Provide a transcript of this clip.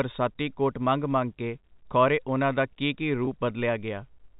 ਬਰਸਾਤੀ ਕੋਟ ਮੰਗ-ਮੰਗ ਕੇ ਖੌਰੇ ਉਹਨਾਂ ਦਾ ਕੀ ਕੀ ਰੂਪ ਬਦਲਿਆ ਗਿਆ.